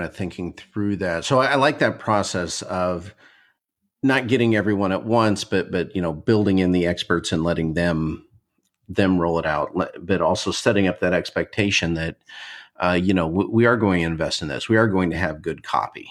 of thinking through that. So I, I like that process of not getting everyone at once, but but you know building in the experts and letting them them roll it out, but also setting up that expectation that uh, you know we, we are going to invest in this. We are going to have good copy.